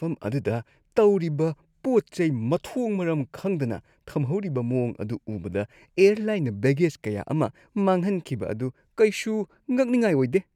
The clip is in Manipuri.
ꯑꯗꯨꯗ ꯇꯧꯔꯤꯕ ꯄꯣꯠ-ꯆꯩ ꯃꯊꯣꯡ-ꯃꯔꯝ ꯈꯪꯗꯅ ꯊꯝꯍꯧꯔꯤꯕ ꯃꯋꯣꯡ ꯑꯗꯨ ꯎꯕꯗ, ꯑꯦꯌꯔꯂꯥꯏꯟꯅ ꯕꯦꯒꯦꯖ ꯀꯌꯥ ꯑꯃ ꯃꯥꯡꯍꯟꯈꯤꯕ ꯑꯗꯨ ꯀꯩꯁꯨ ꯉꯛꯅꯤꯡꯉꯥꯏ ꯑꯣꯏꯗꯦ ꯫